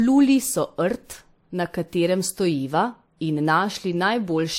so rt, na katerem stojiva, in našli najboljše